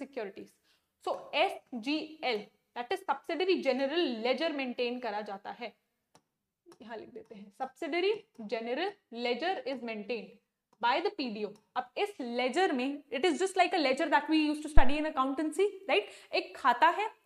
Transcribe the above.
securities. So SGL that is subsidiary general ledger maintain kara jata hai yahan likh dete hain subsidiary general ledger is maintained by the PDO. ab is ledger mein it is just like a ledger that we used to study in accountancy right ek khata hai